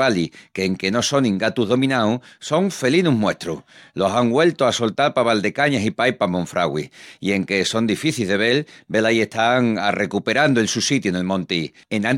ciervalis, que enque no sonin gatus dominaus, son felinus nuestrus. Los án güeltu a soltal pa Valdecañas i paí pa Monfragüe, i enque son dificis de vel, velaí están, arrecuperandu el su sitiu nel monti. Enantis